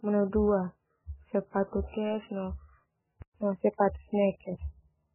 Manu dua, sepatu kets no sepatu sneakers.